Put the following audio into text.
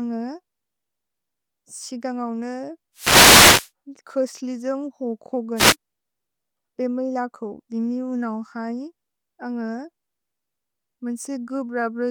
अअ। सिकन्गव्ने कुस्लिजन्ग् हुकोगन्। एमेइलको बिनिउ नौहय् अअ। मन्से गुब्र